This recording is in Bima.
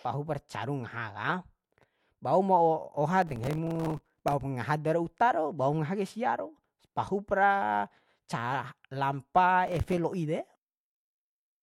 pahupra caru ngaha ka baumo oha de nggahimu bau ngaha dawara uta rau baum ngaha kai sia rau pahupra ca lampa efe lo'i de